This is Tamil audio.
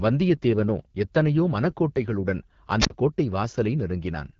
வந்தியத்தேவனோ எத்தனையோ மனக்கோட்டைகளுடன் அந்தக் கோட்டை வாசலை நெருங்கினான்.